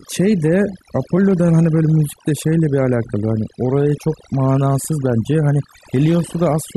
şey de Apollo'da hani böyle müzikle şeyle bir alakalı hani oraya çok manasız bence. Hani Helios'u da az